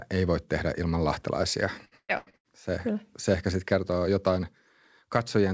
ei voi tehdä ilman lahtelaisia. Joo. Se, kyllä. se ehkä sitten kertoo jotain katsojien